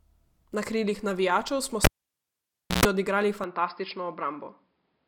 Na krilih navijačev smo in odigrali fantastično obrambo.